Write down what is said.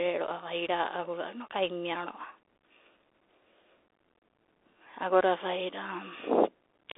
ro'ava, ira'au ro'ava inokai imia ro'ava. Agoda vaida